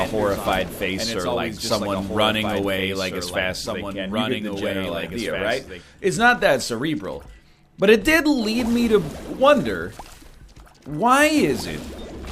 tenders on it, and it's always just like a horrified face or like someone running away like as fast as they can. You get the general idea, right? It's not that cerebral. But it did lead me to wonder, why is it